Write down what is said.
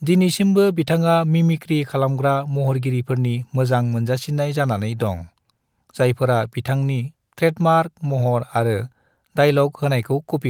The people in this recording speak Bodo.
दिनैसिमबो बिथाङा मिमिक्री खालामग्रा महरगिरिफोरनि मोजां मोनजासिन्नाय जानानै दं, जायफोरा बिथांनि ट्रेडमार्क महर आरो डायलग होनायखौ कपी